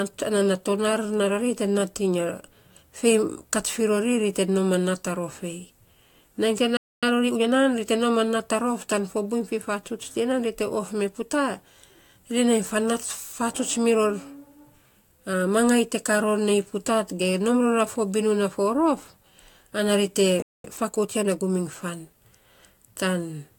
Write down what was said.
ana tonaar na rori te natting iny a fei kat fi rori ri te nom a nat a rof. ei nam te naa rori unya nan ri te nom a nat a rof tan buiny fifatsuts ti yan nan ri te of me puta, ri nai fanat, fatsuts miror a, mangaii te kaa ror nei puta ge nom ror a binum a fo rof ana ri te fakouts ya na gum iny fan tan